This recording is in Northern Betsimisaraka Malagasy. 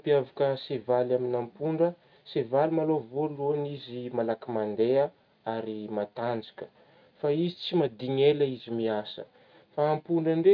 mampiavaka sevaly amin'gna ampondra, sevaly ma aloha voalohany izy malaky mandeha ary matanjaka fa izy tsy maha digny ela izy miasa ,fa ampondra